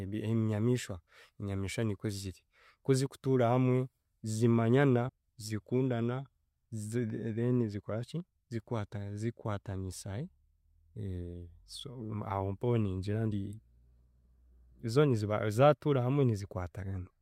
e- enyamishwa, enyamishwa nikwe ziri kuzikutuura hamwe, zimanyana, zikundana, zi then zikoraki zikwatana zikwatanisa so aho mpaho ningira nti zo niziba zaatuura hamwe nizikwatagana.